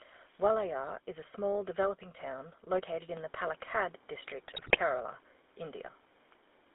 Walayar is a small developing town, located in the Palakkad district of Kerala, India.